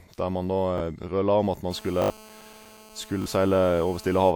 Der man da rølla om at man skulle skulle seile over Stillehavet,